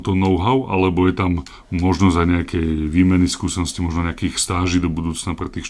to know-how, alebo je tam možnosť aj nejaké výmeny skúsenosti, možno nejakých stáží do budúcna pre tých